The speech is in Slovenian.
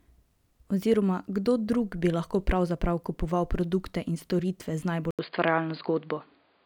Oziroma kdo drug bi lahko pravzaprav kupoval produkte in storitve z najbolj ustvarjalno zgodbo?